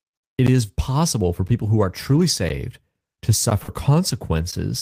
it is possible for people who are truly saved to suffer consequences